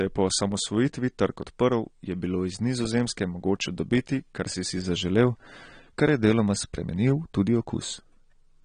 je po osamosvojitvi trg odprl, je bilo iz Nizozemske mogoče dobiti, kar si si zaželel, kar je deloma spremenil tudi okus.